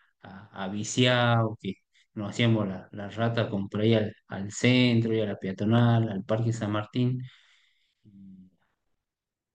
a, a viciar o que nos hacíamos la, la rata con por ahí al, al centro y a la peatonal, al Parque San Martín.